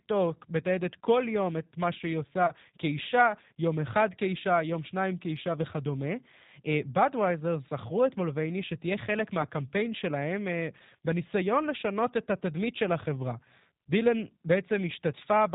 מתעדת כל יום. יום את מה שהיא עושה כאישה, יום אחד כאישה, יום שניים כאישה וכדומה. בדווייזר אה, זכרו את מולווייני שתהיה חלק מהקמפיין שלהם אה, בניסיון לשנות את התדמית של החברה. דילן בעצם השתתפה